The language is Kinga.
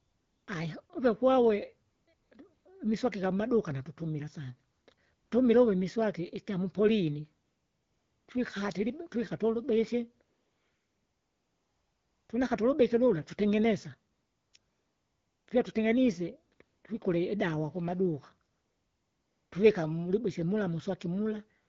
Aya uve kwewe, imiswaki gyamamduka natutumila sana, tumila uve imiswaki igyamupoloni, twikatile ibe twikatwe ulubiki. Tunakata ulubiki lula tutengenesa, pia tutengenise, twikule idawa kumaduka, tuvika mulwibiki mula muswaki mula,